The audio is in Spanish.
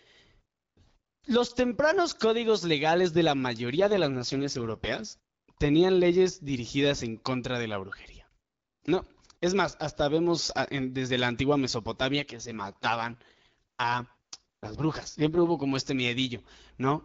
Los tempranos códigos legales de la mayoría de las naciones europeas tenían leyes dirigidas en contra de la brujería. No, es más, hasta vemos desde la antigua Mesopotamia que se mataban a las brujas. Siempre hubo como este miedillo, ¿no?